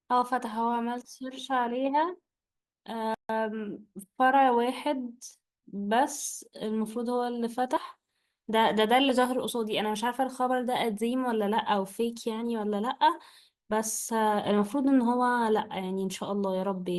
اه فتح هو عملت سيرش عليها آم، فرع واحد بس المفروض هو اللي فتح ده ده ده اللي ظهر قصادي انا مش عارفة الخبر ده قديم ولا لا او فيك يعني ولا لا بس آه، المفروض ان هو لا يعني ان شاء الله يا رب